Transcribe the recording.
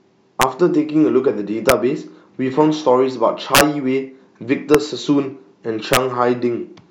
after taking A Look At The Database We found stories about Chai Yee Wei Victor Sassoon and Chiang Hai Ding